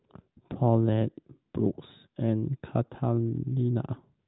Paulette Brooks and Katarina